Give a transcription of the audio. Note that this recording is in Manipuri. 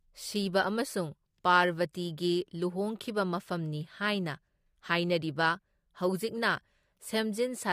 ꯁꯤꯕ ꯑꯃꯁꯨꯡ ꯄꯥꯔꯕꯇꯤꯒꯤ ꯂꯨꯍꯣꯡꯈꯤꯕ ꯃꯐꯝꯅꯤ ꯍꯥꯏꯅ ꯍꯥꯏꯅꯔꯤꯕ ꯍꯧꯖꯤꯛꯅ ꯁꯦꯝꯖꯤꯟ